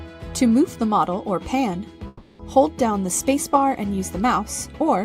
To move the model or pan, hold down the spacebar and use the mouse, or